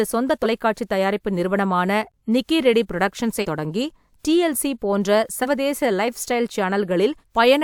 சொந்த தொலைக்காட்சி தயாரிப்பு நிறுவனமான நிக்கி ரெடி புரொடக்ஷன்ஸைத் தொடங்கி, டி.எல்.சி போன்ற சர்வதேச லைஃப்ஸ்டைல் சேனல்களில் பயண